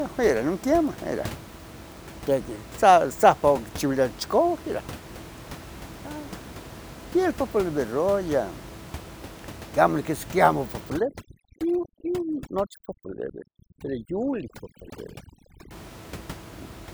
ira, non quiemah ira, qitequi san ohcon quiche uili chicauac ira, ya cah tiempo pero de royah, quie amo nioquitos amo popolivi inon, inon nochi popolivi, pero yulic nochi popolivi m,